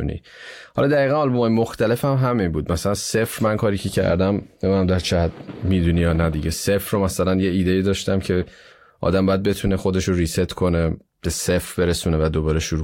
حالا دقیقا آلبوم مختلف هم همین بود مثلا صفر من کاری که کردم نمیدونم در چه میدونی یا نه دیگه صفر رو مثلا یه ایده داشتم که آدم باید بتونه خودش رو ریست کنه به صفر برسونه و دوباره شروع